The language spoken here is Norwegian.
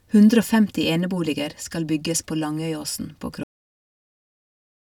150 eneboliger skal bygges på Langøyåsen på